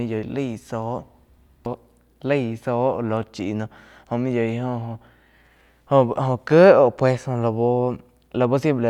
yoi lai zó lai zó lo chi jo muo yoih jo. Joh quie oh jo lau, lau siempre